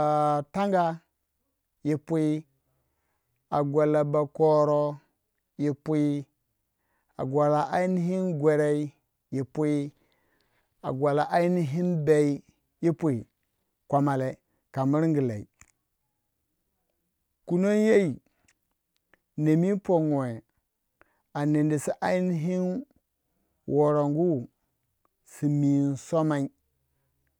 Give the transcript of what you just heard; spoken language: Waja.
tanga yi pwi a gwala bokoro yi pwi a gwala ai nihin gwerei yi pwi a gwala ainihin be yi pwi, kwamale ka miringi lei, kunong yei nem wu pongwe a nendi su ainihin worongu simi insomai